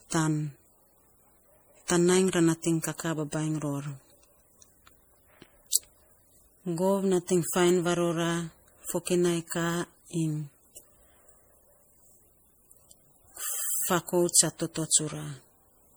tan nainy ra nating kaka babainy ror gov nating fainy varo ra fo kinai ka iny fakouts a toto tsura